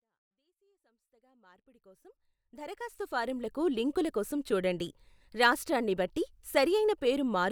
దేశీయ సంస్థగా మార్పిడి కోసం దరఖాస్తు ఫారంలకు లింకుల కోసం చూడండి, రాష్ట్రాన్ని బట్టి సరియైన పేరు